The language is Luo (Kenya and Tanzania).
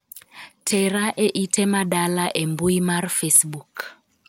tera e ite ma dala e mbui mar facebook